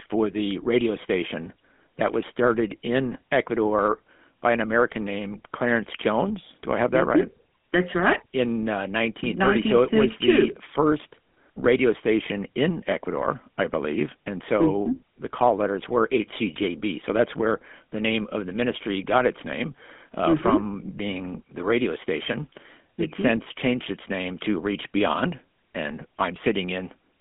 for the radio station that was started in Ecuador by an American named Clarence Jones. Do I have that mm-hmm. right? That's right. In uh, 1930. So it was the first radio station in Ecuador, I believe. And so mm-hmm. the call letters were HCJB. So that's where the name of the ministry got its name uh, mm-hmm. from being the radio station. Mm-hmm. It's since changed its name to Reach Beyond, and I'm sitting in